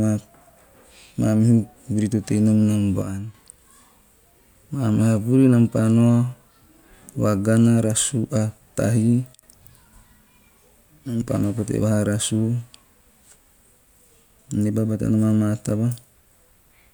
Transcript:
mamihu vuri to tei nom nam vaan. Maa meha vuri nam pa nao vagana tahi, nam pa nao pete vaha rasuu, neba bata nom amaa taba.